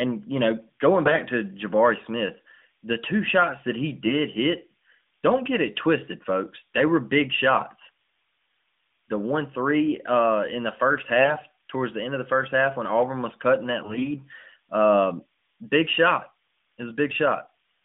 and you know, going back to Jabari Smith, the two shots that he did hit, don't get it twisted, folks. They were big shots. The one three uh, in the first half, towards the end of the first half, when Auburn was cutting that lead, uh, big shot. It was a big shot.